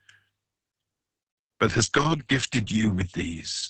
But has God gifted you with these?